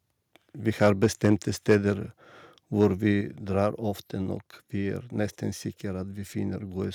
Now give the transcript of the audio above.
vi har bestemte steder hvor vi drar ofte, og vi er nesten sikker at vi finner gode